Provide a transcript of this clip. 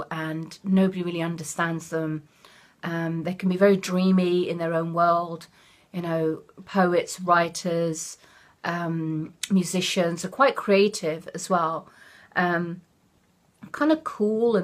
and nobody really understands them. Um, they can be very dreamy in their own world. You know, poets, writers, um, musicians are quite creative as well. Um, kind of cool and